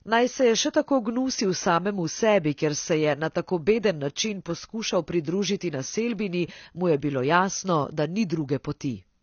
Naj se je še tako gnusil samemu sebi, ker se je na tako beden način poskušal pridružiti naselbini, mu je bilo jasno, da ni druge poti.